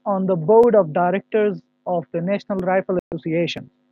on the Board of Directors of the National Rifle Association.